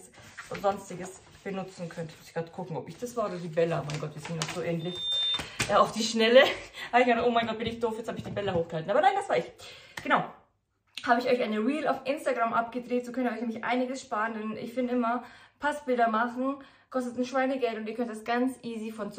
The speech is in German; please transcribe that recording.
und sonstiges benutzen könnt. Muss Ich gerade gucken, ob ich das war oder die Bella. Oh mein Gott, wir sind noch so ähnlich. Äh, auf die Schnelle. oh mein Gott, bin ich doof, jetzt habe ich die Bella hochgehalten. Aber nein, das war ich. Genau habe ich euch eine Reel auf Instagram abgedreht. So könnt ihr euch nämlich einiges sparen, denn ich finde immer, Passbilder machen kostet ein Schweinegeld und ihr könnt das ganz easy von